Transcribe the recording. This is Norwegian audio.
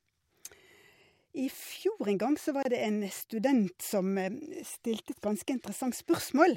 I fjor en gang så var det en student som stilte et ganske interessant spørsmål.